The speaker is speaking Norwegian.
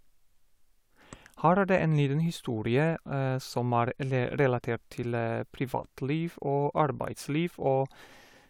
Her er det en liten historie som er ele relatert til privatliv og arbeidsliv, og